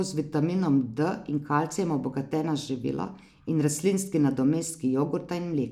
z vitaminom D in kalcijem obogatena živila in rastlinski nadomestki jogurta in